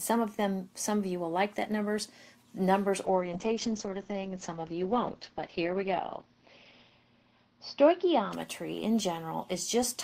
some of them, some of you will like that numbers, numbers orientation sort of thing, and some of you won't. But here we go. Stoichiometry in general is just